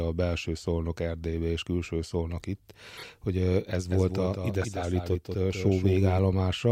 a belső Szolnok Erdélybe és külső Szolnok itt, hogy ez volt a ide szállított só végállomása.